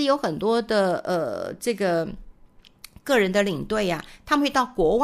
有很多的呃这个。个人的领队呀，他们会到国